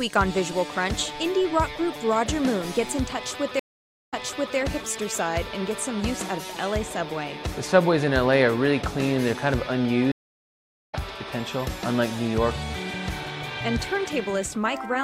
week on Visual Crunch, indie rock group Roger Moon gets in touch with their hipster side and gets some use out of LA subway. The subways in LA are really clean, they're kind of unused potential, unlike New York. And turntablist Mike Relm